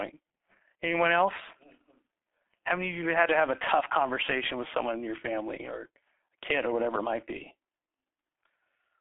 point? Anyone else? How many of you had to have a tough conversation with someone in your family or a kid or whatever it might be?